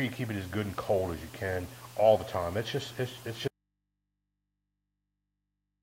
you keep it as good and cold as you can all the time. It's just it's, it's just